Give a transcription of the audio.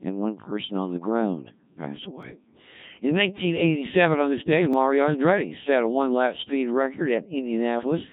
and one person on the ground passed away. In 1987, on this day, Mario Andretti set a one lap speed record at Indianapolis